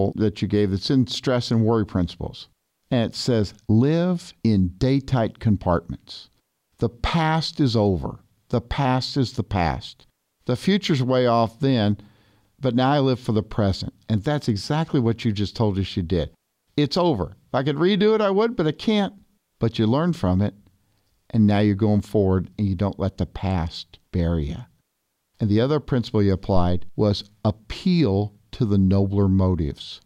that you gave that's in stress and worry principles, and it says, live in daytight compartments. The past is over. The past is the past. The future's way off then, but now I live for the present. And that's exactly what you just told us you did. It's over. If I could redo it, I would, but I can't. But you learn from it, and now you're going forward, and you don't let the past bury you. And the other principle he applied was appeal to the nobler motives.